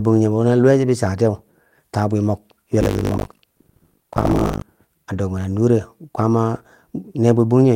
bwe banjige be wo bi chati ye ywel bwe mork ta bwi mork kwama a dobbinen nure kwaama a ne bwe banjige